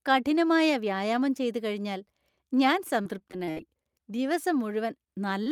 കഠിനമായ വ്യായാമം ചെയ്തുകഴിഞ്ഞാല്‍ ഞാന്‍ സംതൃപ്തനായി. ദിവസം മുഴുവൻ നല്ല